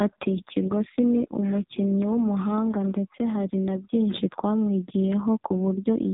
Ati “Kigosi ni umukinnyi w’umuhanga ndetse hari na byinshi twamwigiyeho ku buryo